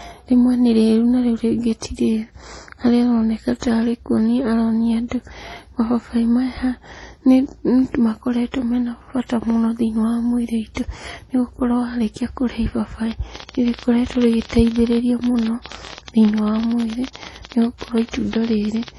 Rimwe nĩ rĩru na rĩu rĩngĩ ti rĩru, harĩa aroneka ta arĩ kũonia aronia andũ. Mababaĩ maya nĩmakoretwo mena bata mũno thĩ-inĩ wa mwĩrĩ witũ, nĩgũkorwo warĩkia kũrĩa ibabai nĩrĩgĩkoretwo rĩgĩteithĩrĩria mũno thĩ-ini wa mwĩrĩ, nĩgũkorwo itunda rĩrĩ